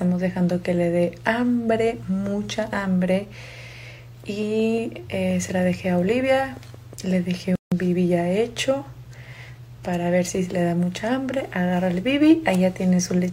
estamos dejando que le dé hambre, mucha hambre. Y eh, se la dejé a Olivia. Le dejé un bibi ya hecho para ver si le da mucha hambre. Agarra el bibi. Ahí ya tiene su